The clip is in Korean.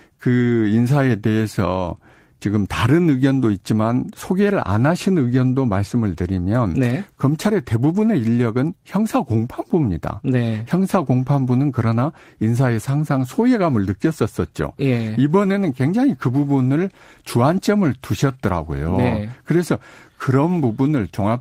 그 인사에 대해서 지금 다른 의견도 있지만 소개를 안 하신 의견도 말씀을 드리면 네. 검찰의 대부분의 인력은 형사공판부입니다. 네. 형사공판부는 그러나 인사에서 항상 소외감을 느꼈었었죠. 예. 이번에는 굉장히 그 부분을 주안점을 두셨더라고요. 네. 그래서 그런 부분을 종합적으로